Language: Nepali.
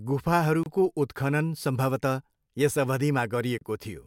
गुफाहरूको उत्खनन सम्भवतः यस अवधिमा गरिएको थियो।